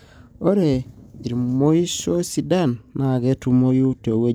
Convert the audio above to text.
ore imorioshi sidan na ketumoyu